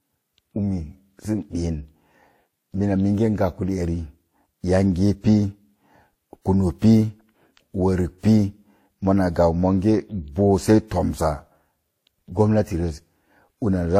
Uni sə n gɓən yangi i pú kuná pii worik pii mona gau monge moo sei toms sa gomnatirez una na za